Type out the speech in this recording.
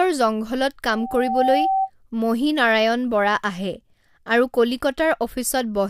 জংঘলত কাম কৰিবলৈ মহীনাৰায়ণ বৰা আহে আৰু কলিকতাৰ অফিচত